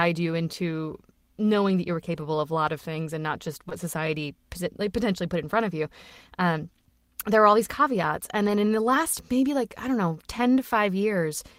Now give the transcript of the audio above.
guide you into knowing that you were capable of a lot of things and not just what society potentially put in front of you. Um, there are all these caveats. And then in the last maybe like, I don't know, 10 to 5 years,